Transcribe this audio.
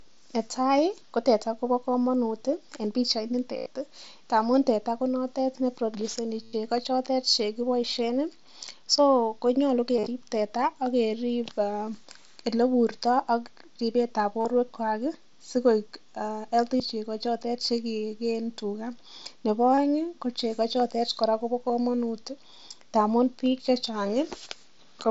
Netai ko teta kobokomonut en pichainitet ndamun teta konotet neproduseni cheko chote chekiboisien so konyolu kerip teta akerip ele burto ak ripetab borwekwak sikoik healthy cheko choto chekekee en tuka ,nebo aeng kocheko chotet kobokomonut ndamun biik chechang